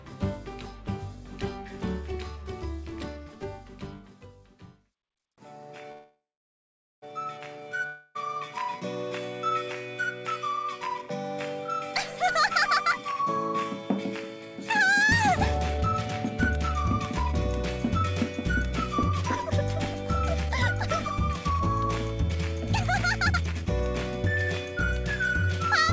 you